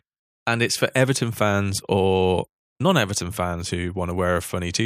and it's for Everton fans or non-Everton fans who want to wear a funny